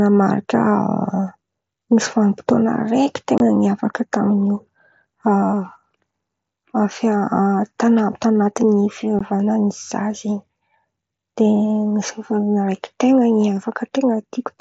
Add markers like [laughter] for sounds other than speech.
manamarika nisy van̈im-potoan̈a raiky ten̈a niavaka tamin̈'io [hesitation] fia- tan̈aty tan̈aty fivavahan̈a nisy Zaho zen̈y nisy fivorin̈a raiky ten̈a niavaka ten̈a tiako